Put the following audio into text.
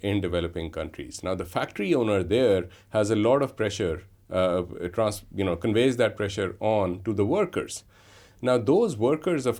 in developing countries. Now the factory owner there has a lot of pressure, uh, trans, you know, conveys that pressure on to the workers. Now those workers, of